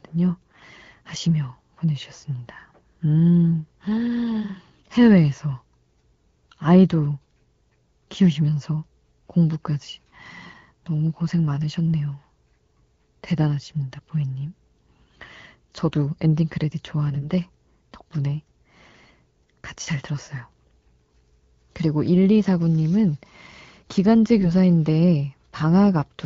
하시며 보내주셨습니다. 음, 해외에서 아이도 키우시면서 공부까지. 너무 고생 많으셨네요. 대단하십니다, 보혜님. 저도 엔딩 크레딧 좋아하는데 덕분에 같이 잘 들었어요. 그리고 1249님은 기간제 교사인데 방학